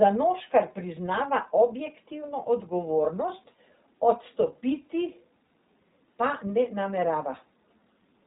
Zanoškar priznava objektivno odgovornost, odstopiti pa ne namerava.